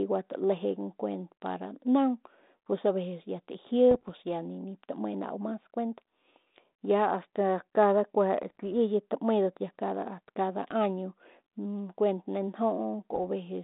gua talejeng kuent para naug pus aveces ya taji pus ya nip tame mas nau kuent ya ast cada kueje kit liyet tamedat asta cada año kuent ne njuuk o aveces